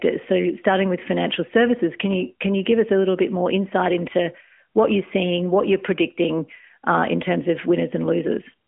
So, starting with financial services, can you can you give us a little bit more insight into what you're seeing, what you're predicting uh, in terms of winners and losers?